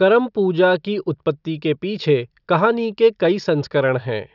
करम पूजा की उत्पत्ति के पीछे कहानी के कई संस्करण हैं।